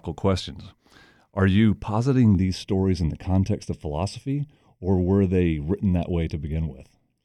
questions, are you positing these stories in the context of philosophy, or were they written that way to begin with?